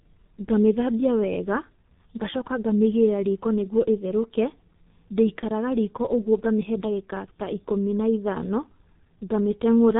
ngamĩthambia wega, ngacoka ngamĩigĩrĩra riko nĩguo ĩtherũke, ndĩikaraga riko ũguo, ngamĩhe ndagĩka ta ikũmi na ithano, ngamĩtengũra,